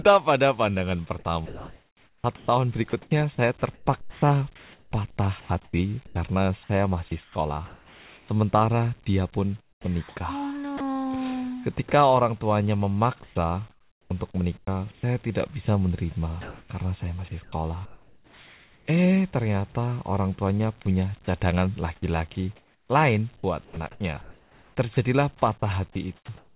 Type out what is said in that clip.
cinta pada pandangan pertama. Satu tahun berikutnya saya terpaksa patah hati karena saya masih sekolah. Sementara dia pun menikah. Oh, no. Ketika orang tuanya memaksa untuk menikah, saya tidak bisa menerima karena saya masih sekolah. Eh, ternyata orang tuanya punya cadangan laki-laki lain buat anaknya. Terjadilah patah hati itu.